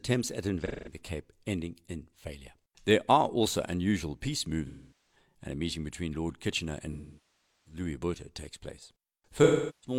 attempts at invading Cape ending in failure. There are also unusual peace moves and a meeting between Lord Kitchener and Louis Botha takes place.